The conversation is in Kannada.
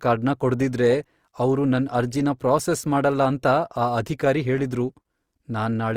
ಕಾರ್ಡ್ನ ಕೊಡ್ದಿದ್ರೆ, ಅವ್ರು ನನ್ ಅರ್ಜಿನ ಪ್ರಾಸೆಸ್ ಮಾಡಲ್ಲ ಅಂತ ಆ ಅಧಿಕಾರಿ ಹೇಳಿದ್ರು. ನಾನ್ ನಾಳೆ